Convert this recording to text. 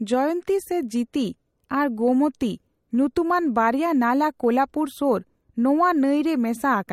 ᱡᱚᱭᱚᱱᱛᱤ ᱥᱮ ᱡᱤᱛᱤ ᱟᱨ ᱜᱳᱢᱚᱛᱤ ᱧᱩᱛᱩᱢᱟᱱ ᱵᱟᱨᱭᱟ ᱱᱟᱞᱟ ᱠᱳᱞᱟᱯᱩᱨ ᱥᱳᱨ ᱱᱚᱣᱟ ᱱᱟᱹᱭ ᱨᱮ ᱢᱮᱥᱟ